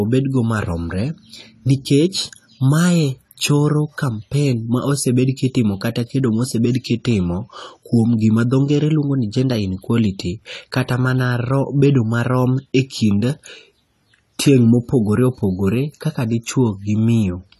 obedgo maromre, nikech mae choro kampen ma osebed kitimo kata kedo mosebed kitimo kuom gima dho ngere luongo ni gender inquality. Kata mana ro bedo marom e kind tieng' mopogore opogore kaka dichuo gi miyo